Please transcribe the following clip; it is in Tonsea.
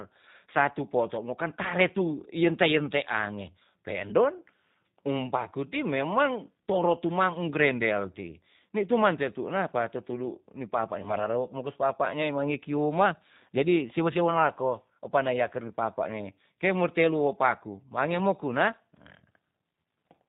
satu poto mokan kare tu yente yente an nge pe'ndon um paku ti memang toro tu mang grendel ti ni tu man te tu na tetudu ni paapa ma rero mo ges paapa nyai mange ki uma jadi siwe siwen lako pa na yaker paapa ne ke mertelu wo paku mangemo kuna